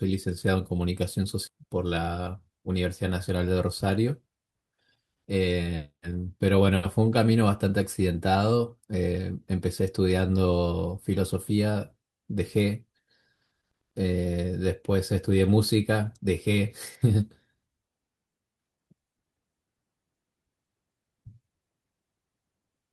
licenciado en comunicación social por la Universidad Nacional de Rosario. Eh, pero bueno, fue un camino bastante accidentado. Eh, empecé estudiando filosofía, dejé. Eh, después estudié música, dejé.